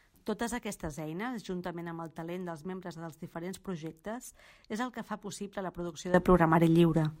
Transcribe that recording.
Totes aquestes eines, juntament amb el talent dels membres dels diferents projectes, és el que fa possible la producció de programari lliure.